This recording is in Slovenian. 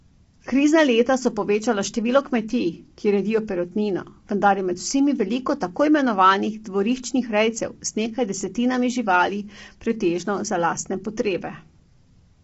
Krizna leta so povečala število kmetij, ki redijo perutnino, vendar je med vsemi veliko tako imenovanih dvoriščnih rejcev z nekaj desetinami živali pretežno za lastne potrebe.